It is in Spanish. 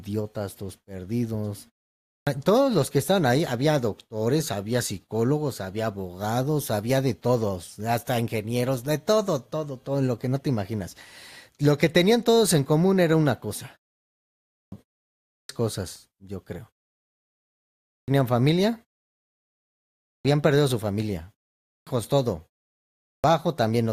idiotas, todos perdidos. ma- todos los que estaban ahí, había doctores, había psicólogos, había abogados, había de todos, hasta ingenieros, de todo, todo, todo, en lo que no te imaginas. Lo que tenían todos en común era una cosa. Bueno, tres cosas, yo creo. tenían familia, habían perdido su familia, hijos, todo. Trabajo también no